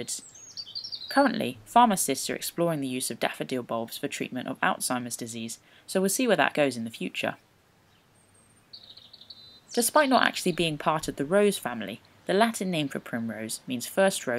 Currently, pharmacists are exploring the use of daffodil bulbs for treatment of Alzheimer's disease, so we'll see where that goes in the future. Despite not actually being part of the rose family, the Latin name for primrose means first rose